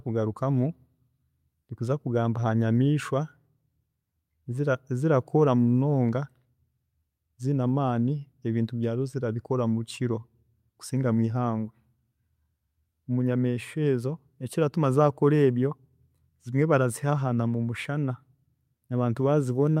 kugarukamu ndi kuza kugamaba hanyamiishwa zira zirakora munonga ziine amaani ebintu byazo zirabikora mukiro kusinga mwihangwe, munyamiishwa ezo ekiratuma zaakora ebyo zimwe barazihaahaana mumushana, abantu baazibona